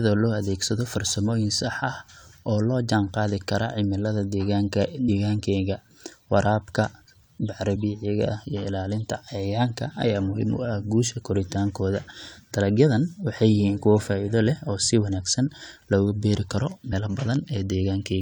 loo adeegsado farsamooyin sax ah oo loo jan qadi karo cimilida degaankeyga, warabka, bacriminta dabiici ah iyo ilalinta cayayanka aya muhim u ah guusa koritankooda. Dalag yadan waxay yihiin kuwo faida leh oo si wanaagsan logu beri karo mela badan oo degaankeyga